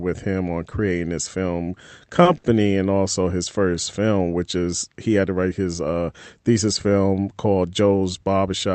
with him on creating this film company and also his first film, which is he had to write his uh, thesis film called Joe's Barbershop